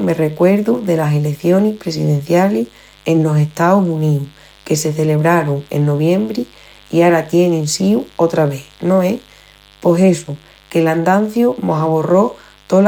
me recuerdu delas elecionis presidencialis enos Estaus Uníus, que se celebrarun en noviembri i ara tienin síu otra vés, no es? Pos essu, qu'el andanciu mos aborró tolas